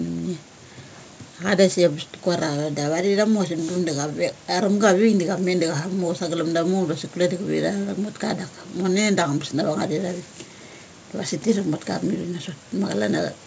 chini, cha dasik a bes ti kuar a chada vathere tha mukia sanbam da chave aramga avik da cha met da cha mu sagal da muk asik kuleds chavi tha tha vat ka daka mone da ango bes na vangnga there tha ve. Masik ti thuk mu ka mi thu na sot pi ma calan a